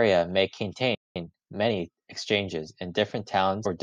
area may contain many exchanges in different towns or